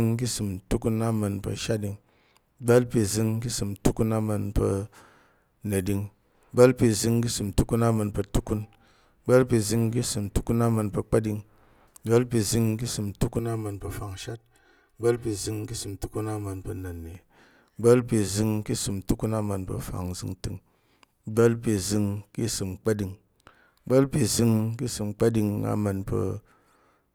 zəng ki isəm tukun ama̱n pa̱ shatɗing, igba̱l pi zəng ki isəm tukun ama̱n pa̱ neɗing, igba̱l pi zəng ki isəm tukun ama̱n pa̱ tukun, igba̱l pi zəng ki isəm tukun ama̱n pa̱ kpa̱ɗing, igba̱l pi zəng ki isəm tukun ama̱n pa̱ fangshat, igba̱l pi zəng ki isəm tukun ama̱n pa̱ na̱nne, igba̱l pi zəng ki isəm tukun ama̱n pa̱ fangzəngtəng, igba̱l pi zəng ki isəm kpa̱ɗing, igba̱l pi zəng ki isəm kpa̱ɗing ama̱n pa̱